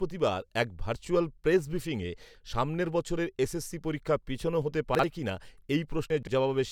বৃহস্পতিবার এক virtual press ব্রিফিংয়ে সামনের বছরের এসএসসি পরীক্ষা পেছানো হতে পারে কিনা এই প্রশ্নের জবাবে